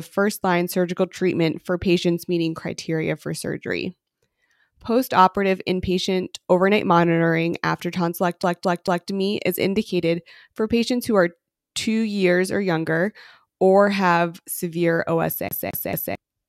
first line surgical treatment for patients meeting criteria for surgery. Post operative inpatient overnight monitoring after tonsillectomy is indicated for patients who are two years or younger or have severe OSA.